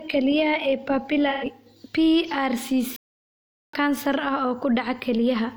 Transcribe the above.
kelyaha ee Papillary (PRCC) kansar ah oo ku dhaca kelyaha.